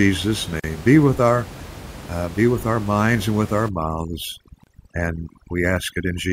Jesus' name. Be with our uh, be with our minds and with our mouths. And we ask it in